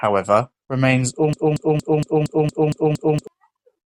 however, remains almost